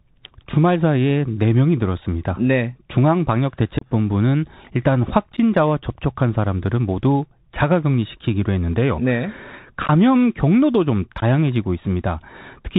주말 사이에 4명이 늘었습니다. 네. 중앙방역대책본부는 일단 확진자와 접촉한 사람들은 모두 자가 격리시키기로 했는데요. 네. 감염 경로도 좀 다양해지고 있습니다. 특히